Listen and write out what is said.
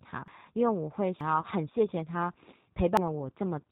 他，因为我会想要很谢谢他陪伴了我这么